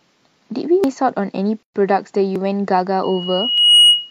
did we miss out any products that you went gaga over